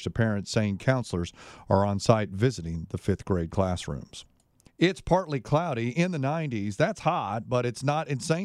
to parents saying counselors are on site visiting the fifth grade classrooms. It's partly cloudy in the 90s. That's hot, but it's not insanely